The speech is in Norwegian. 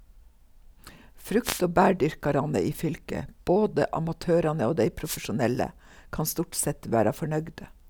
Frukt- og bærdyrkarane i fylket, både amatørane og dei profesjonelle, kan stort sett vera fornøgde.